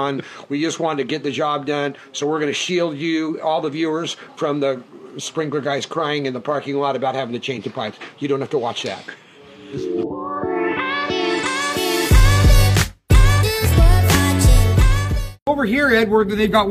on. We just want to get the job done. So we're going to shield you, all the viewers, from the sprinkler guys crying in the parking lot about having to change the pipes. You don't have to watch that. Over here, Edward, they've got